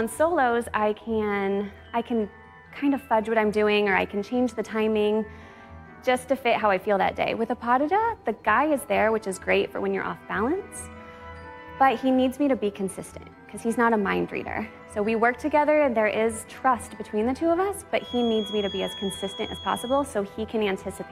on solos, I can, I can kind of fudge what I'm doing or I can change the timing just to fit how I feel that day. With a pas de deux, the guy is there, which is great for when you're off balance but he needs me to be consistent because he's not a mind reader. So we work together and there is trust between the two of us, but he needs me to be as consistent as possible so he can anticipate